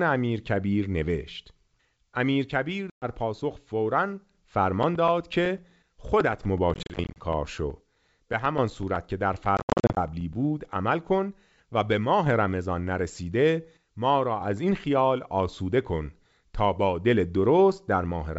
امیر کبیر نوشت امیر کبیر در پاسخ فورا فرمان داد که خودت مباشر این کار شو به همان صورت که در فرمان قبلی بود عمل کن و به ماه رمضان نرسیده ما را از این خیال آسوده کن تا با دل درست در ماه